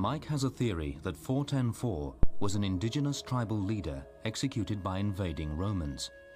Mike has a theory that 4104 was an indigenous tribal leader executed by invading Romans.